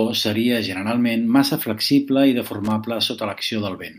seria, generalment, massa flexible i deformable sota l'acció del vent.